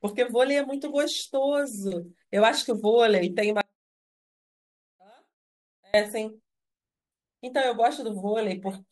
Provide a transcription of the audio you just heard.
Porque vôlei é muito gostoso. Eu acho que o vôlei tem uma... É, sim. Então, eu gosto do vôlei porque